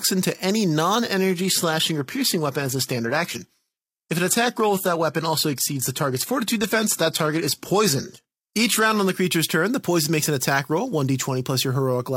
to any non-energy slashing or piercing weapon as a standard action. If an attack roll with that weapon also exceeds the target's fortitude defense, that target is poisoned. Each round on the creature's turn, the poison makes an attack roll, 1d20 plus your heroic